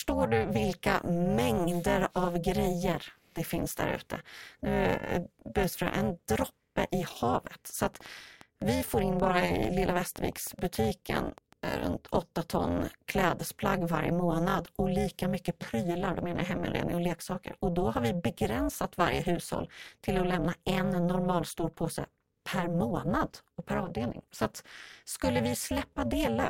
förstår du vilka mängder av grejer det finns där ute? Nu eh, busfrö, en droppe i havet. Så att vi får in bara i Lilla Västerviksbutiken eh, runt 8 ton klädesplagg varje månad och lika mycket prylar, då menar jag heminredning och leksaker. Och då har vi begränsat varje hushåll till att lämna en normalstor påse per månad och per avdelning. Så att skulle vi släppa det